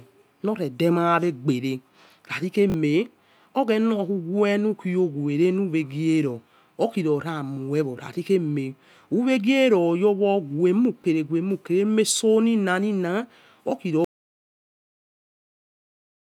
emesominonedemaegber oghena akiwe nurio were newe ns okhiroramovo rari ememogie ror wouso wemakere, wemate emas rinaning wokhiskere